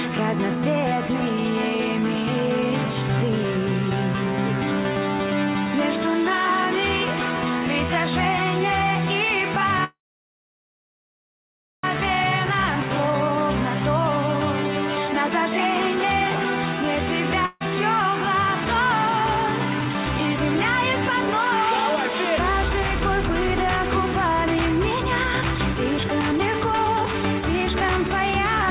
разноцветные